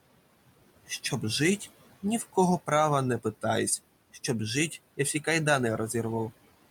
Щоб жить – ні в кого права не питаюсь, Щоб жить – я всі кайдани розірву